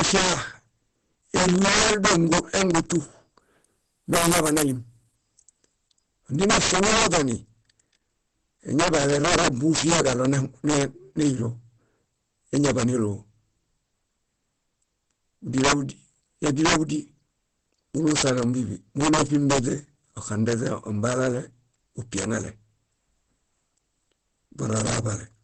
Ério erdo éngo- éngotu meeñaḃanelim. Óndinefuoñeloźani, eñaḃaelereoebũ víeġaɭo nehũ néiro. Éñaḃaneloo. Dílaḃudi yádilaḃu bulusale ómbiḃi. Moini óṗimbeźe, oxandeźe, ombarale, bupiaŋale bororaḃale.